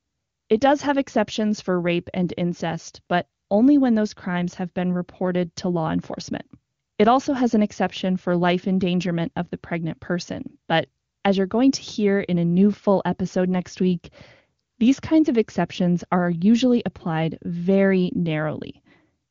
It does have exceptions for rape and incest, but only when those crimes have been reported to law enforcement. It also has an exception for life endangerment of the pregnant person, but as you're going to hear in a new full episode next week, these kinds of exceptions are usually applied very narrowly.